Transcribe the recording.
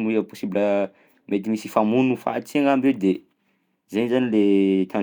hoe possible mety misy hifamono ho faty tse angamba eo de zaigny zany le tanjona